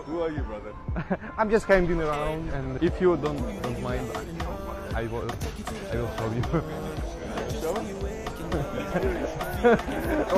who, are you, brother? I'm just hanging around, and if you don't, don't mind, I, I will, I will show you. show